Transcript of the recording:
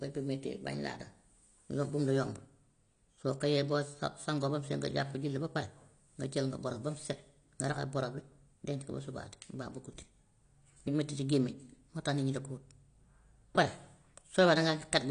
bëñ bu metti ban laa dal nga bugg lu yomb. Soo xëyee boo sa- sangoo ba mu set nga jàpp julli ba pare nga jël nga boros ba mu set, nga raxas boros bi denc ko ba subaati mbaa ba guddi, mettitu gémméñ moo tax nit ñi di ko ut. Pare su booba dangay am xet bu